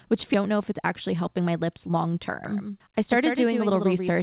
which feels don't know if it's actually helping my lips long term. I started doing a little research